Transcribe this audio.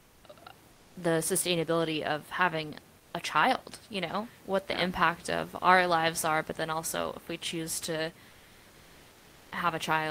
uh, the sustainability of having a child, you know, what the yeah. impact of our lives are, but then also if we choose to have a child,